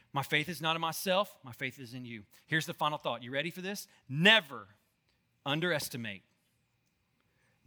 My faith is not in myself, my faith is in you. Here's the final thought. You ready for this? Never underestimate,